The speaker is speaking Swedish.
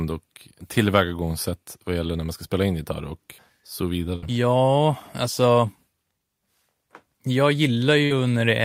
och tillvägagångssätt vad gäller när man ska spela in gitarr och så vidare? Ja, alltså. Jag gillar ju när det